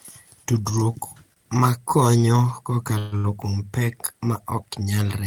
Tudruok ma konyo kokalo kuom pek ma ok nyalre